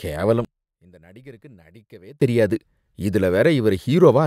கேவலம்! இந்த நடிகருக்கு நடிக்கவே தெரியாது, இதுல வேற இவர ஹீரோவா